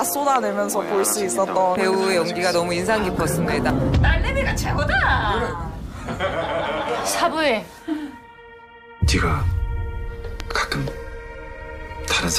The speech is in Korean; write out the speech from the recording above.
쏟아내면서 볼 수 있었던 배우의 연기가 너무 인상 깊었습니다. 딸내미가 최고다. 사부에 네가 가끔 다른